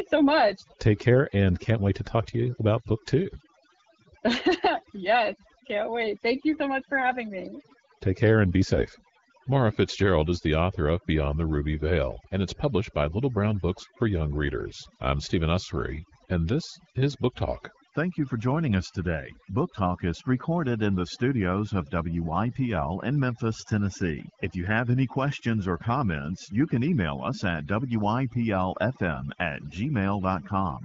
so much. Take care and can't wait to talk to you about book two. yes, can't wait. Thank you so much for having me. Take care and be safe. Mara Fitzgerald is the author of Beyond the Ruby Veil, and it's published by Little Brown Books for Young Readers. I'm Stephen Usery, and this is Book Talk. Thank you for joining us today. Book Talk is recorded in the studios of WYPL in Memphis, Tennessee. If you have any questions or comments, you can email us at WYPLFM at gmail.com